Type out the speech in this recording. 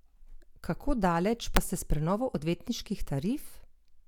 Kako daleč pa ste s prenovo odvetniških tarif?